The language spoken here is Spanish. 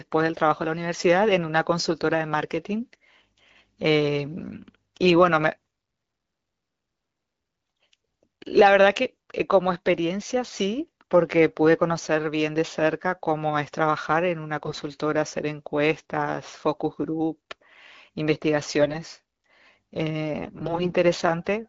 después del trabajo de la universidad en una consultora de marketing. Eh, y bueno, me- la verdad que eh, como experiencia sí, porque pude conocer bien de cerca cómo es trabajar en una consultora, hacer encuestas, focus group, investigaciones. eh, muy interesante,